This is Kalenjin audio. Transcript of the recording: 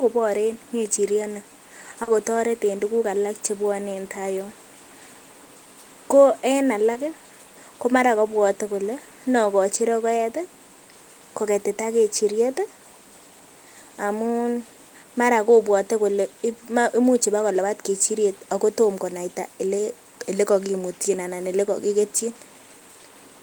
ibokoboren ngechirioni ak kotoret en tukuk alak chepwone en taa yoon, ko en alak komara kobwote kolee nokochi rokoet koketita kechiriet amun mara kobwote kolee imuch ibakolabat kechiriet ak ko tom konaita elekokimutyin alaan elekokiketyin.